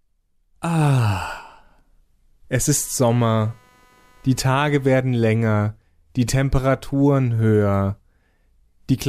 Ah. Es ist Sommer. Die Tage werden länger, die Temperaturen höher, die